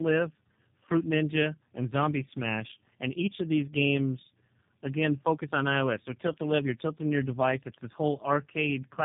Live, Fruit Ninja, and Zombie Smash. And each of these games, again, focus on iOS. So Tilt to Live, you're tilting your device. It's this whole arcade,